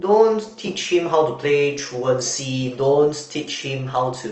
don't teach him how to play truancy don't teach him how to